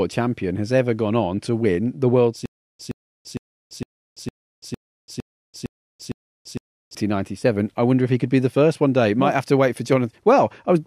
champion has ever gone on to win the world superbike 1997. I wonder if he could be the first one day. Might have to wait for Jonathan. Well, I was